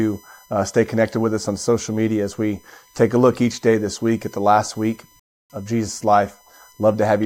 you uh, stay connected with us on social media as we take a look each day this week at the last week of Jesus' life. Love to have you